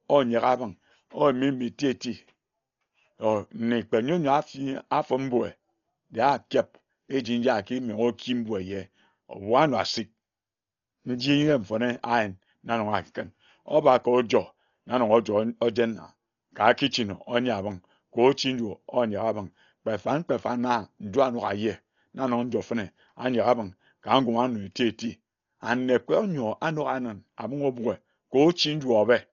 Onyek abeng oyim mbimbi eti eti or nne kpe nyor afi mbue eye je akeb eji nji akimongo oki mbui eye obui anor asik nji ye mfone ayin na nonge ayin kin abo kor ojor na nongo ojoer okjen na ka kictchen onye abeng ka ochi nju onyek abeng kpe fon kpe fan na njor anong aje na nor njor fene anyek abeng ka nguma anne eti eti anne koyon anok ayinin amogho obuea ke ochi nju obe